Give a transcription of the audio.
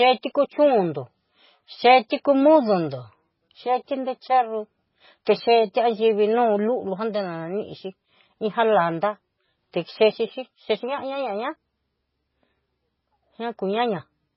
chendí kuchundó, hetí kú mudundó, chetí ni charú'u te cheti anrivi no'o lulu ján nixhí hí já landá, te xhexhixi xhexhi ñá ñañañá ña kú ñaña